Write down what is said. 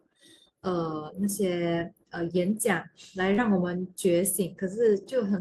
呃那些呃演讲来让我们觉醒，可是就很